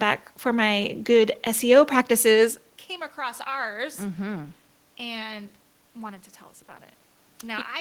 back for my good SEO practices, came across ours mm-hmm. and wanted to tell us about it. Now, I